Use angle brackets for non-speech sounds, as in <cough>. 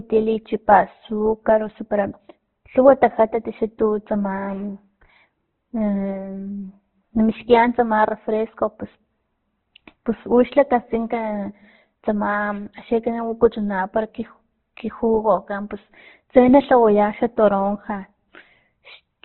winti lichipa azucar osu para lhuwa tajatat noxan tsama <hesitation> namixkiyan tsama refresco pus- pus uxlakaskinka tsama chi ekinan wakutuna para ki- ki jugo kan pus tse na lhawaya xa toronja x